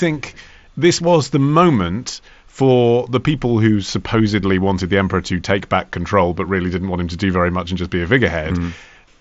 think this was the moment for the people who supposedly wanted the emperor to take back control, but really didn't want him to do very much and just be a figurehead. Mm